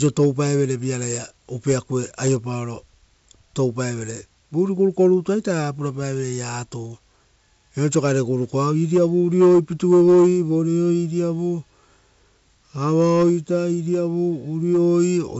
toupaevere viaraia upea kue aiopaoro toupaevere, uva vuri guruko-rutua ita eva oa purapaeveire iera aatu viapau oisio gare gurukoa, iriavu urioi pituevoi, voreoi iriavu,